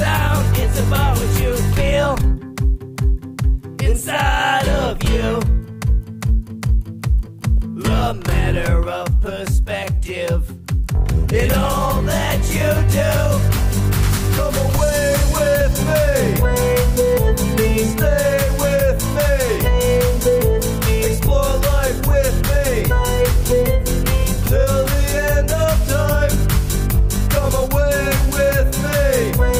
sound. It's about what you feel inside of you. A matter of perspective in all that you do. Come away.